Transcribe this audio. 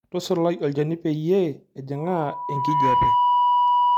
Tusulaa olchani peyie ejing'aa enkijiape.